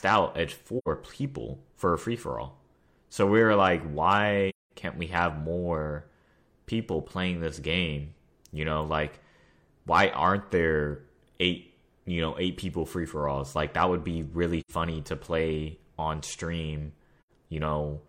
out at four people for a free for all. So we were like, why can't we have more people playing this game? You know, like why aren't there eight, you know, eight people free for alls? Like that would be really funny to play on stream, you know,